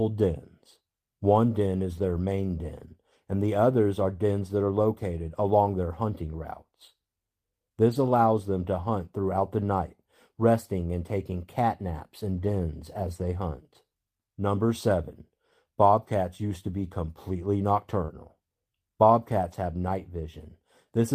dens. One den is their main den, and the others are dens that are located along their hunting routes. This allows them to hunt throughout the night, resting and taking cat naps in dens as they hunt. Number 7. Bobcats used to be completely nocturnal. Bobcats have night vision, this